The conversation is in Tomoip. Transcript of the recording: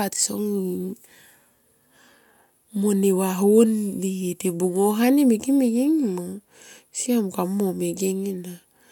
tison nging. Mo ne vaho ni, ne bungo han me geng me geng ma. Siam kamui mo megeng eni.